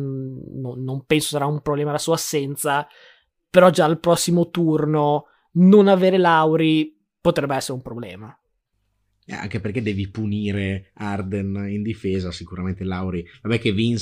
non, non, non penso sarà un problema la sua assenza però già al prossimo turno non avere Lauri potrebbe essere un problema. Eh, anche perché devi punire Arden in difesa, sicuramente Lauri. Vabbè che Vincent